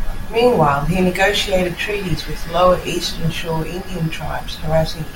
Meanwhile, he negotiated treaties with Lower Eastern Shore Indian tribes harassing